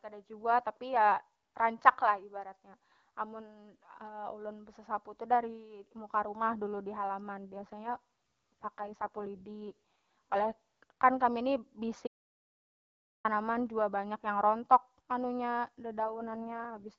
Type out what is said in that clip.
kada jua tapi ya rancak lah ibaratnya amun ulun besesapu tu dari muka rumah dulu di halaman biasanya pakai sapu lidi oleh kan kami ni bisi tanaman jua banyak yang rontok anu nya dedaunannya habis